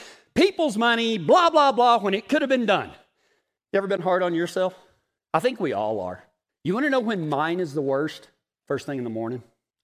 people's money, blah, blah, blah, when it could have been done. You ever been hard on yourself? I think we all are. You want to know when mine is the worst? First thing in the morning.